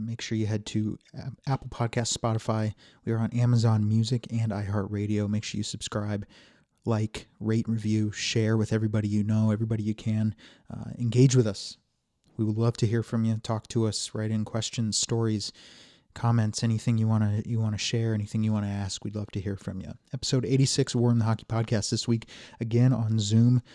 make sure you head to uh, Apple Podcast, Spotify. We are on Amazon Music and iHeartRadio. Make sure you subscribe, like, rate, review, share with everybody you know, everybody you can. Uh, engage with us. We would love to hear from you. Talk to us, write in questions, stories, comments, anything you want to you want to share, anything you want to ask, we'd love to hear from you. Episode 86 of War Room the Hockey podcast this week again on Zoom.